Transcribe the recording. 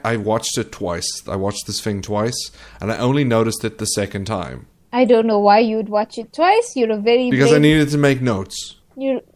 i watched it twice i watched this thing twice and i only noticed it the second time i don't know why you'd watch it twice you're a very because big... i needed to make notes you